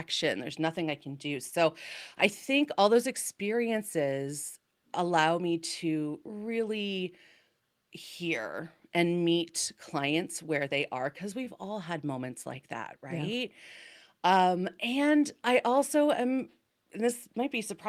direction there's nothing i can do so i think all those experiences allow me to really hear and meet clients where they are because we've all had moments like that right yeah. um, and i also am this might be surprising